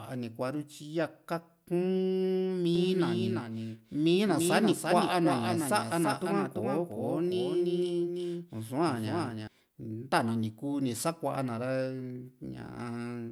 va´a ni kuaru tyi yaa kaaku´n mii na mii na sani kuaa na ña sa´na tuu´ka kò´o ko ni ni ni sua´ña ntana ni kuu ni sakuana ra ñaa